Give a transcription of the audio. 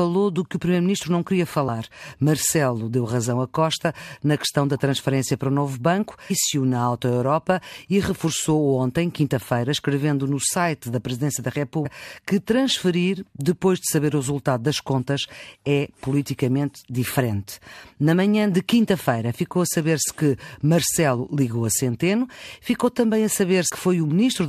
falou do que o Primeiro-Ministro não queria falar. Marcelo deu razão a Costa na questão da transferência para o novo banco, disse-o na Alta Europa e reforçou ontem, quinta-feira, escrevendo no site da Presidência da República que transferir, depois de saber o resultado das contas, é politicamente difícil diferente. Na manhã de quinta-feira ficou a saber-se que Marcelo ligou a Centeno, ficou também a saber-se que foi o Ministro